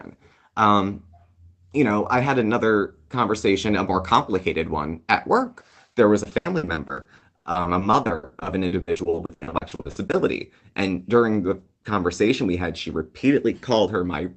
Um, you know, I had another conversation, a more complicated one at work. There was a family member um, a mother of an individual with an intellectual disability. And during the conversation we had, she repeatedly called her my